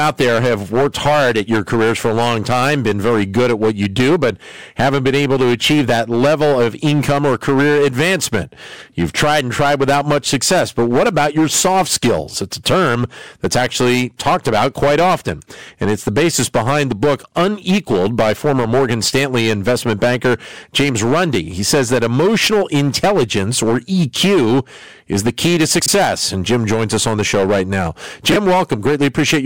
out there have worked hard at your careers for a long time, been very good at what you do, but haven't been able to achieve that level of income or career advancement. You've tried and tried without much success, but what about your soft skills? It's a term that's actually talked about quite often, and it's the basis behind the book Unequaled by former Morgan Stanley investment banker James Runde. He says that emotional intelligence, or EQ, is the key to success. And Jim joins us on the show right now. Jim, welcome. Greatly appreciate